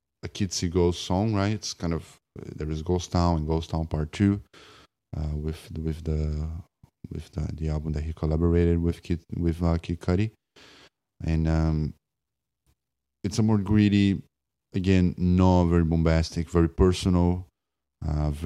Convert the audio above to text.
a Kids See Ghost song, right? It's kind of there is Ghost Town and Ghost Town Part Two, uh, with with the with the, the album that he collaborated with Kid with uh, Kid Cudi, and um, it's a more greedy, again, not very bombastic, very personal, uh,